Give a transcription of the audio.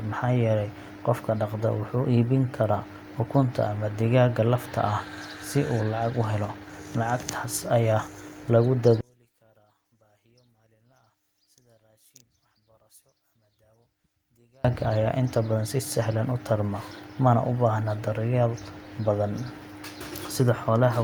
maxaa yeelay qofka dhaqda wuxuu iibin karaa ukunta ama digaagga lafta ah si uu lacag u helo. Lacagtaas ayaa lagu dabooli karaa baahiyo maalinle ah sida raashin, waxbarasho, ama daawo. Digaagga ayaa inta badan si sahlan u tarma, mana u baahna daryeel badan sida xoolaha